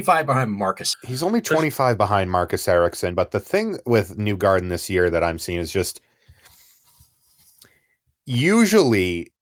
behind Marcus He's only 25 behind Marcus Ericsson, but the thing with Newgarden this year that I'm seeing is just usually